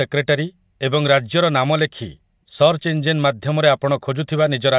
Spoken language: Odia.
'ସେକ୍ରେଟାରୀ' ଏବଂ 'ରାଜ୍ୟର ନାମ' ଲେଖି, ସର୍ଚ୍ଚ ଇଞ୍ଜିନ ମାଧ୍ୟମରେ ଆପଣ ଖୋଜୁଥିବା ନିଜ